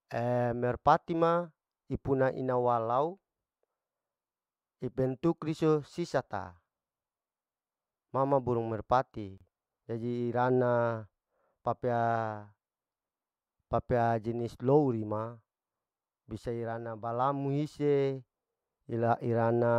merpati ma ipuna ina walau ibentuk risu sisata, mama burung merpati jaji irana papea, papea jenis loiyi ma bisa irana balamui hise la irana.